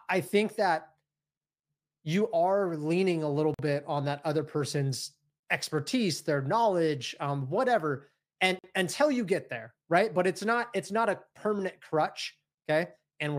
I think that you are leaning a little bit on that other person's expertise, their knowledge, um, whatever, and until you get there, right? But it's not it's not a permanent crutch, okay? And